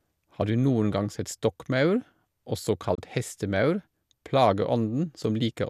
Har du noen gang sett stokkmaur, også kalt hestemaur, plageånden som liker